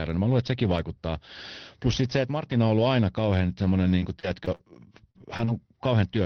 niin mä luulen, että sekin vaikuttaa. Plus sitten se, että Martin on ollut aina kauhean semmoinen, niin kuin, tiedätkö, hän on kauhean